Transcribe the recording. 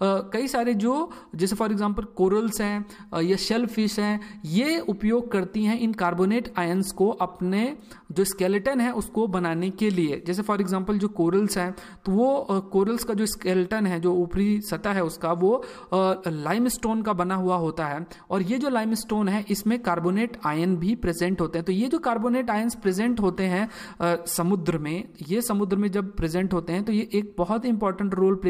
कई सारे जो जैसे फॉर एग्जाम्पल कोरल्स हैं या शेल फिश हैं ये उपयोग करती हैं इन कार्बोनेट आयन्स को अपने जो स्केलेटन है उसको बनाने के लिए जैसे फॉर एग्जाम्पल जो कोरल्स हैं तो वो कोरल्स का जो स्केलेटन है जो ऊपरी सतह है उसका वो लाइम का बना हुआ होता है और ये जो लाइम है इसमें उसमें कार्बोनेट आयन भी प्रेजेंट होते हैं तो ये जो कार्बोनेट आयन्स प्रेजेंट होते हैं आ, समुद्र में ये समुद्र में जब प्रेजेंट होते हैं तो ये एक बहुत इंपॉर्टेंट रोल प्ले